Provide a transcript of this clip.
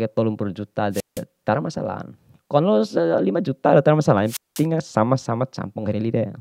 de, tolu mpuru juta tiwara masalan kalose lima juta rau tiwara masala yang penting sama sama campu nggahi ra elire.